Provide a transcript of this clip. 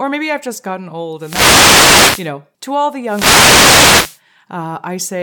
Or maybe I've just gotten old and that just, you know, to all the young folks out there, uh, I